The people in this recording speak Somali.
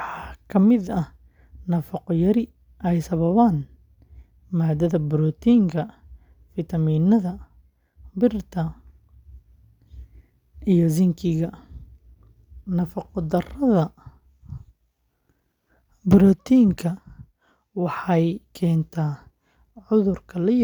waxaa ka mid ah nafaqo-yari ay sababaan maadada borotiinka, fitamiinada, birta, iyo zincga. Nafaqo-darrada borotiinka waxay keentaa cudurka la